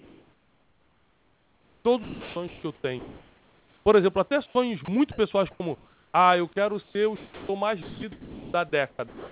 família todos os sonhos que eu tenho. Por exemplo, até sonhos muito pessoais como ah, eu quero ser o mais lido do, da década.